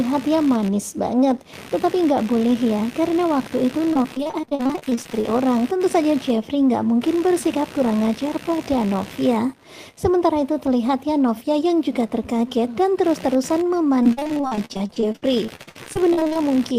terlihat ya manis banget, tetapi nggak boleh ya karena waktu itu Novia adalah istri orang. Tentu saja Jeffrey nggak mungkin bersikap kurang ajar pada Novia. Sementara itu terlihat ya Novia yang juga terkaget dan terus-terusan memandang wajah Jeffrey. Sebenarnya mungkin